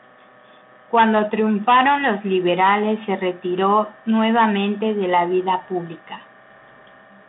Cuando triunfaron los liberales se retiró nuevamente de la vida pública.